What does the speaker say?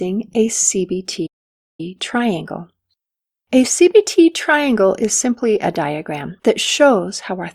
a CBT triangle. A CBT triangle is simply a diagram that shows how our